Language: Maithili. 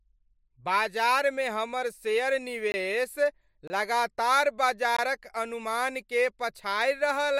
बाजारमे हमर शेयर निवेश लगातार बाजार क अनुमान के पछाडि रहल